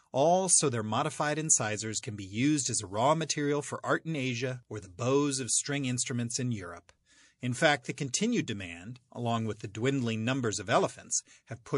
All so their modified incisors can be used as a raw material for art in Asia or the bows of string instruments in Europe. In fact, the continued demand, along with the dwindling numbers of elephants, have